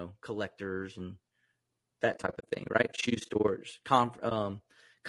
collectors and that type of thing, right? Shoe stores, conf- um,